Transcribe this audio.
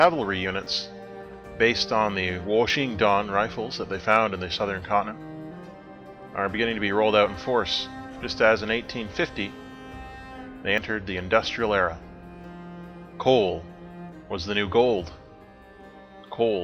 cavalry units based on the Don rifles that they found in the southern continent are beginning to be rolled out in force just as in 1850 they entered the industrial era. Coal was the new gold. Coal